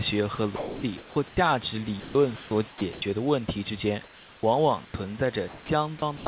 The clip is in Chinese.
学和伦理或价值理论所解决的问题之间往往存在着相当